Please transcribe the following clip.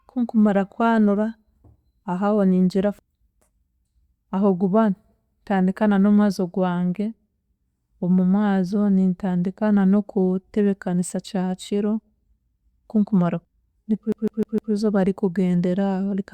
kunkumara kwanura ahaaho ningira ahogubanu, nintandika na n'omwebazo gwange, omu mwebazo nintandika na n'okutebeekanisa kyakiro, kunkumara nikwe izooba ririkugendera aho